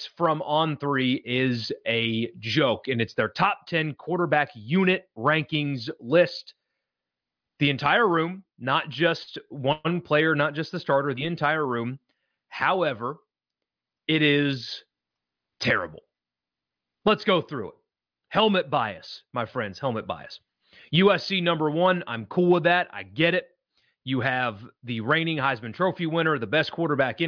from On Three is a joke, and it's their top 10 quarterback unit rankings list. The entire room, not just one player, not just the starter, the entire room However, it is terrible. Let's go through it. Helmet bias, my friends, helmet bias. USC number one. I'm cool with that. I get it. You have the reigning Heisman Trophy winner, the best quarterback